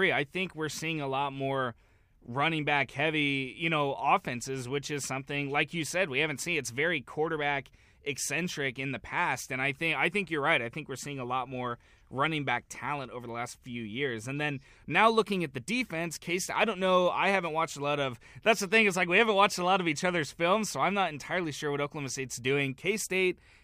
I think we're seeing a lot more running back heavy, you know, offenses, which is something like you said we haven't seen. It's very quarterback eccentric in the past, and I think I think you're right. I think we're seeing a lot more running back talent over the last few years. And then now looking at the defense, Case, I don't know. I haven't watched a lot of. That's the thing. It's like we haven't watched a lot of each other's films, so I'm not entirely sure what Oklahoma State's doing. K State